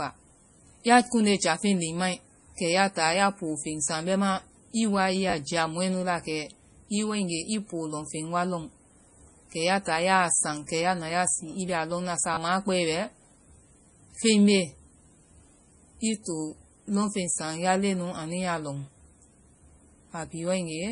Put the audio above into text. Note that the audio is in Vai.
fa, ya kuŋnde jafeŋ léŋ mai kɛ ya taa i poo feŋɛ bɛmaa i waa i yaa jia mɔɛ nu la kɛ i waegee i poo lɔŋfeŋ wa lɔŋ, kɛ ya na sii i bɛ a lɔŋna, saama a kpɛe wɛ feŋ beei to feŋ saŋ ya leŋɛ nu ya lɔŋ, a bhii waegee